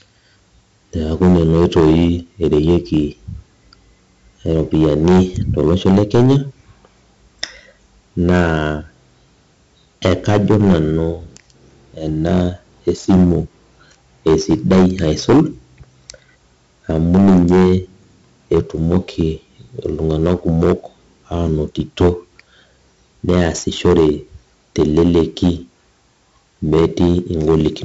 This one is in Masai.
neaku nona oitoi ereweki ropiyani tolosho le kenya na ekajo nanu ena esimu esidai aisul amu ninye etumoki ltunganak kumok ainoto neasishore teleleki metii enyamali.